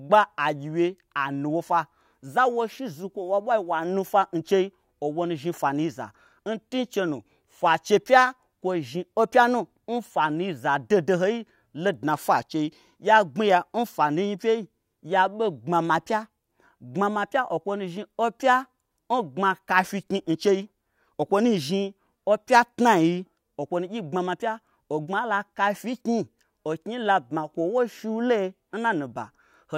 gba agyiwye anu wofwa za n wo shi zukwo nwo aɓwai wa nu fwa nchei owonu zhni fwanuiza n tun chenu fwache pya kwo zhni opya nu n fwanui za dohodohoi lodna fwa n chei ya gbmi ya n fwa nuipyai ya ɓe gbmama pya. Gbmama pya okwo nu zhni opya n gbma kafyi nchei okwonu zhni opya tnaiyi okwo nu gyi gbma ma pya ogbmai la yakafi nknyi oknyi la bma kwo wo shiule nna nuba